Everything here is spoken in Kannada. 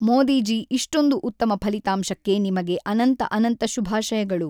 ಮೋದಿಜಿ ಇಷ್ಟೊಂದು ಉತ್ತಮ ಫಲಿತಾಂಶಕ್ಕೆ ನಿಮಗೆ ಅನಂತ ಅನಂತ ಶುಭಾಷಯಗಳು